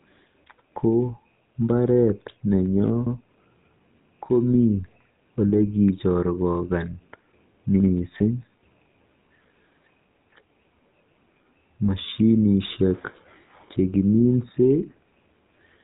ko mbaretnyo komi olikichorkokan mising. Moshinishek chekiminse